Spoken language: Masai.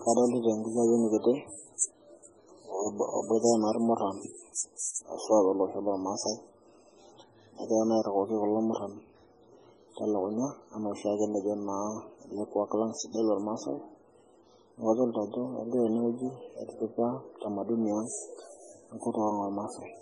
Kadolita enkiti ayioni kiti oboitare naa irmurran oshi ake tolosho lormaasai negira naa airoroki kulo murran telukunya enaa oshiake eniko naa ele kuak lang' sidai lormaasai neeku adolta ajo egirai tenewueji aitaduaya utamaduni ang' enkutuk ang' ormaasai.